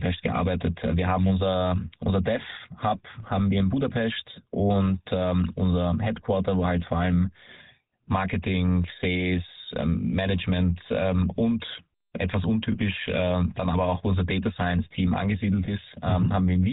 Budapest gearbeitet. Wir haben unser, unser Dev-Hub haben wir in Budapest und ähm, unser Headquarter, wo halt vor allem Marketing, Sales, ähm, Management ähm, und etwas untypisch äh, dann aber auch unser Data Science Team angesiedelt ist, ähm, mhm. haben wir in